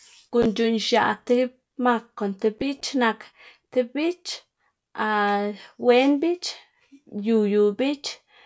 Guꞌn c̲h̲uꞌnn x̱aꞌ tib mak kon tib biꞌch nak, tib biꞌch wen biꞌch yu yu biꞌch